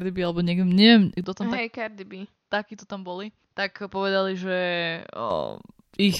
B, alebo niekto, neviem, kto tam... Hej, tak... Cardi B. Takí to tam boli. Tak povedali, že o, ich